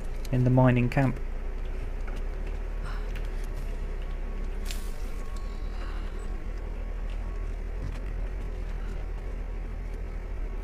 in the mining camp.